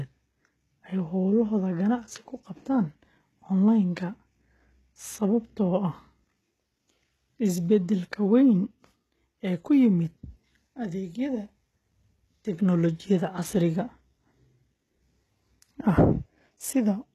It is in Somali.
ay howlahooda ganacsi kuqabtan onlaynka sababto ah isbadalka weyn e kuimimid adegyada Teknolijiyada casriga ah. Sida